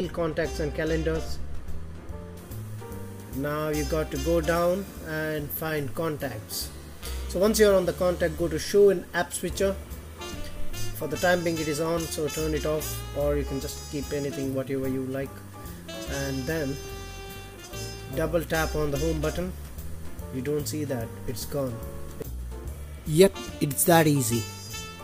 contacts and calendars. Now you have got to go down and find contacts. So once you're on the contact, go to show in app switcher for the time being it is on so turn it off or you can just keep anything whatever you like and then double tap on the home button you don't see that it's gone yep it's that easy